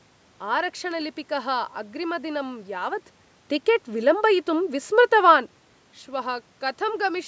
आरक्षणलिपिकः अग्रिमदिनं यावत् टिकेट् विलम्बयितुं विस्मृतवान्, श्वः कथं